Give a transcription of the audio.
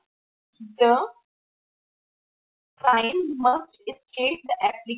The sign must state the